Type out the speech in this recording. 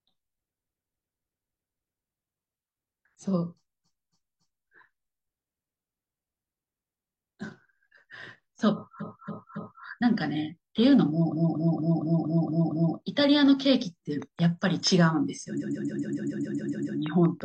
そう。そう。なんかね、っていうのも、イタリアのケーキってやっぱり違うんですよ、日本と